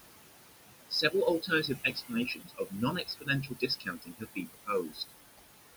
Several alternative explanations of non-exponential discounting have been proposed.